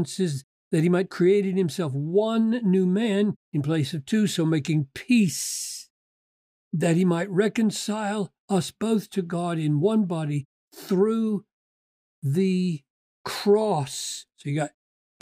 ordinances, that he might create in himself one new man in place of two, so making peace that he might reconcile us both to God in one body through the cross. So you got